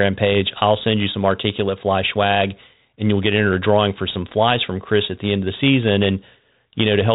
page, I'll send you some articulate fly swag, and you'll get into a drawing for some flies from Chris at the end of the season. And you know, to help